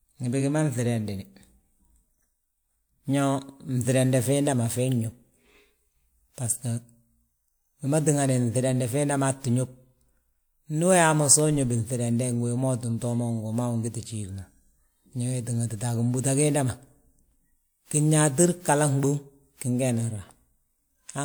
Ngi bigi ma nŧidandini, ño nŧidande fiinda ma fii ññób. Basgo wi ma tingani nŧidande fiinda ma fii tti ñób, ndu yaa mo so uñóbi nŧidande, ngi wi ma utin too mo ngi wee ma wi ungiti jiig mo. Ñe wee tínga tita a gimbúuta giinda ma, ginyaatir gala gbuŋ, gin geeni raa.